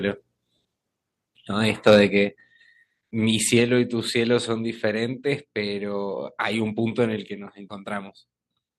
¿no? Esto de que mi cielo y tu cielo son diferentes, pero hay un punto en el que nos encontramos.